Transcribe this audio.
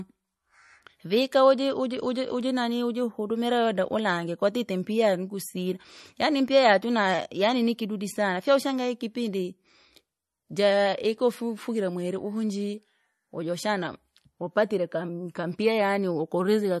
Vika uji- uji- ujinanilu ujihudumire wewe deulanga kwatite mpiya nkusila, yaani mpiya yachuna yaani ni kidudi sana, fyoushangaa ikipindi jaa ikufu fugire mweri uhu jii, wajoshana wapatie kam- kampeya yaani ukurizika